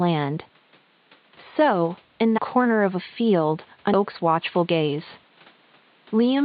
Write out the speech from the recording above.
land. So, in corner of a field, under oak's watchful gaze, Liam